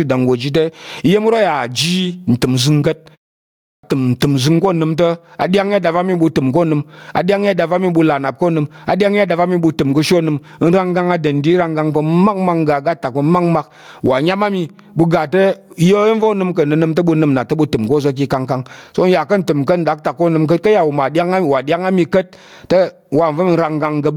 udanggo te iya̱m iro ya ji ntəm nzəng ka̱t atəm ntəm nzəng ka̱ onəm te, a ɗyang ayada va̱ á mi ɓu təm ká̱ onəm, a ɗyang ayada va̱ a̱ mi ɓu là nnap ka̱ onəm, á ɗyang a yada va̱ á ɓu təm ka̱ ashe onəm, nranggang adendi nranggang pa̱ makmak n ga oga atak pa̱ makmak uwa nyam á mi, ɓu ga te ɓu ya iya̱m onəm ka̱ nnənəm te ɓu nəm te ɓu təm ká̱ oza̱ ka̱ ikangkang. so nyà ka̱ ntəm onəm ka̱ nɗaktak ka̱t, ka̱ yà pa̱ uwa ɗyang á mi ka̱t wa va̱ nranggang n ga̱ɓa̱n